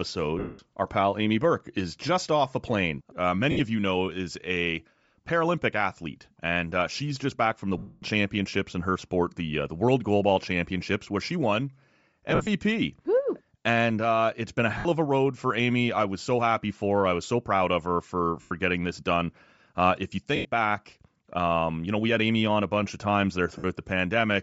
episodes, our pal Amy Burk is just off a plane. Uh, many of you know is a Paralympic athlete, and uh, she's just back from the Championships in her sport, the uh, the World Goalball Championships, where she won MVP. Woo. And uh, it's been a hell of a road for Amy. I was so happy for her. I was so proud of her for for getting this done. Uh, if you think back, um, you know we had Amy on a bunch of times there throughout the pandemic.